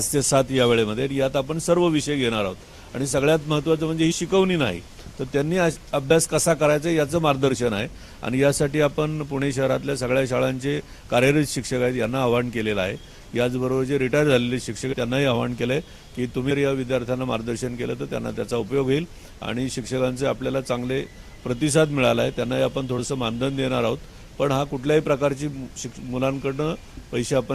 पाच ते सात या वेळेमध्ये यात आपण सर्व विषय घेणार आहोत आणि सगळ्यात महत्त्वाचं म्हणजे ही शिकवणी नाही तर त्यांनी अभ्यास कसा करायचा याचं मार्गदर्शन आहे आणि यासाठी आपण पुणे शहरातल्या सगळ्या शाळांचे कार्यरत शिक्षक आहेत यांना आवाहन केलेलं आहे याचबरोबर जे रिटायर झालेले शिक्षक त्यांनाही आवाहन केलं आहे की तुम्ही जर या विद्यार्थ्यांना मार्गदर्शन केलं तर त्यांना त्याचा उपयोग होईल आणि शिक्षकांचे आपल्याला चांगले प्रतिसाद मिळाला आहे त्यांनाही आपण थोडंसं मानधन देणार आहोत पण हा कुठल्याही प्रकारची शिक मुलांकडनं पैसे आपण